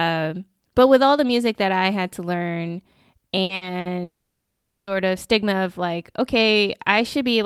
Um, but with all the music that I had to learn and sort of stigma of like, okay, I should be